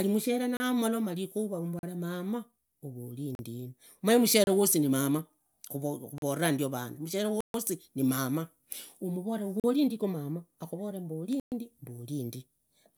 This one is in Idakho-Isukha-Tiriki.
mushere numoloma likhura, mbola mama uvoli ndina, umanye mushere wasi ni mamaa, khuvoraa ndio vana, mushere wasi ni mamaa, umuvoraa uvorindikhu mamaa akhuvolaa mboli ndi,